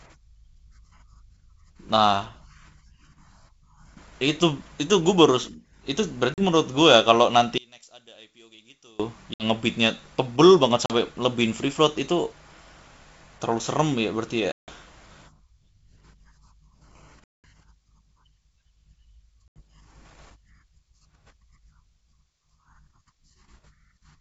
Nah itu itu gue baru itu berarti menurut gue ya, kalau nanti next ada IPO kayak gitu yang ngebeatnya tebel banget sampai lebihin free float itu terlalu serem ya berarti ya.